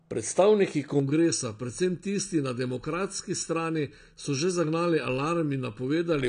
Predstavniki kongresa, predvsem tisti na demokratski strani, so že zagnali alarm in napovedali